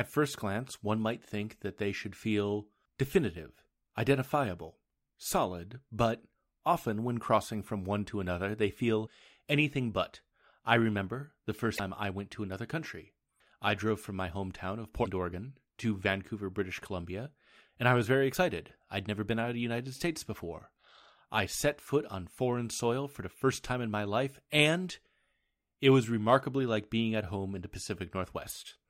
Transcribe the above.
At first glance, one might think that they should feel definitive, identifiable, solid, but often when crossing from one to another, they feel anything but. I remember the first time I went to another country. I drove from my hometown of Portland, Oregon, to Vancouver, British Columbia, and I was very excited. I'd never been out of the United States before. I set foot on foreign soil for the first time in my life, and it was remarkably like being at home in the Pacific Northwest.